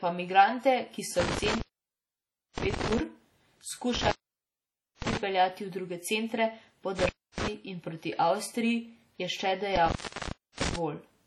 pa migrante, ki se ur, skušajo prepeljati v druge centre po in proti Avstriji, je še dejal Hervol.